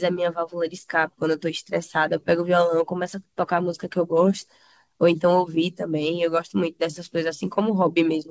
a minha válvula de escape, quando eu tô estressada, eu pego o violão, começo a tocar a música que eu gosto, ou então ouvir também. Eu gosto muito dessas coisas, assim como hobby mesmo,